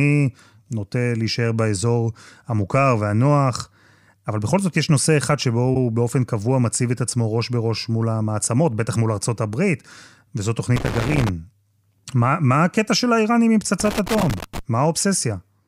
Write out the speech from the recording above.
נוטה להישאר באזור המוכר והנוח, אבל בכל זאת יש נושא אחד שבו הוא באופן קבוע מציב את עצמו ראש בראש מול המעצמות, בטח מול ארצות הברית, וזו תוכנית הגרעין. מה, מה הקטע של האיראנים עם פצצת אטום? מה האובססיה?